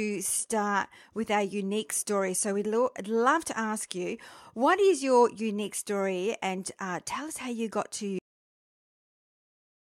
start with our unique story. So, we'd lo- love to ask you, what is your unique story, and uh, tell us how you got to